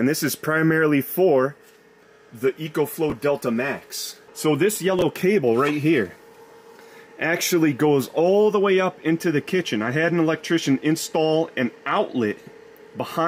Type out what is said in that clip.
And this is primarily for the EcoFlow Delta Max. So this yellow cable right here, actually goes all the way up into the kitchen. I had an electrician install an outlet behind